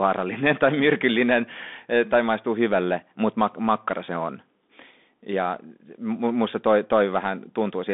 vaarallinen tai myrkyllinen eh, tai maistuu hyvälle, mutta mak- makkara se on. Ja minusta toi, toi vähän tuntuu